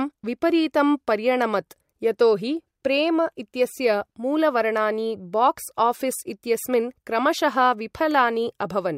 विपरीतं पर्यणमत् यतोहि प्रेम इत्यस्य मूलवरणानि बाक्स् आऴीस् इत्यस्मिन् क्रमशः विफलानि अभवन्।